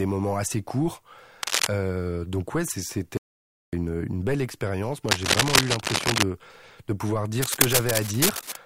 moments assez courts. Euh, donc ouais, c'était une, belle expérience. Moi, j'ai vraiment eu l'impression de, pouvoir dire ce que j'avais à dire,